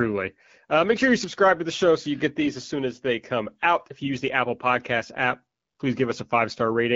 truly. Uh, make sure you subscribe to the show so you get these as soon as they come out. If you use the Apple Podcast app, please give us a five star rating